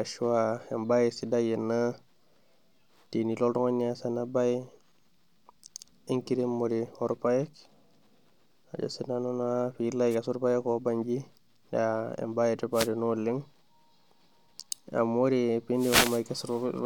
,arashu embae sidai ena tenilo oltungani aas ena bae enkiremore orpaek ,pee ilo aikesu irpaek oobanji naa embae ina etipat oleng, amu ore pee ilo aikesu